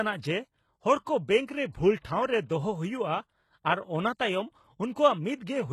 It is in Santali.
ᱟᱱᱟᱜ ᱡᱮ ᱦᱚᱲ ᱠᱚ ᱵᱮᱝᱠ ᱨᱮ ᱵᱷᱩᱞ ᱴᱷᱟᱶ ᱨᱮ ᱫᱚᱦᱚ ᱦᱩᱭᱩᱜᱼᱟ , ᱟᱨ ᱚᱱᱟ ᱛᱟᱭᱚᱢ ᱩᱱᱠᱩᱣᱟᱜ ᱢᱤᱫ ᱜᱮ